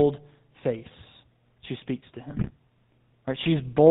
face. She speaks to him. Right, she's bold,